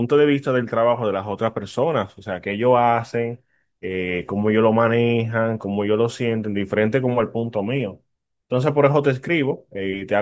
punto de vista del trabajo de las otras personas, o sea, qué ellos hacen, eh, cómo ellos lo manejan, cómo ellos lo sienten, diferente como el punto mío. Entonces, por eso te escribo eh, y te